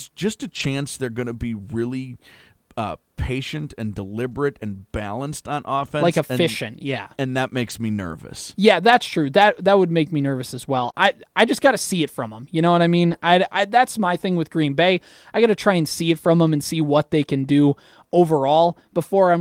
just a chance they're going to be really uh, patient and deliberate and balanced on offense, like efficient. And, yeah, and that makes me nervous. Yeah, that's true. That that would make me nervous as well. I I just got to see it from them. You know what I mean? I, I that's my thing with Green Bay. I got to try and see it from them and see what they can do overall before I'm